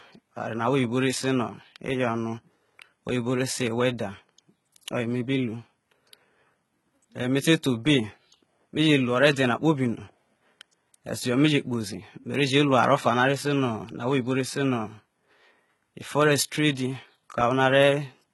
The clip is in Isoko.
oware no ahwo iyibo rese no eyono oyibo re sei we wei der oyeme bi lu then rue te to obe meje luo ore de na kpobi no esejo me je kpozi me je luo oware ofa no are se no no ahwo oyibo re se no efo re̱stredi ko ahwo na re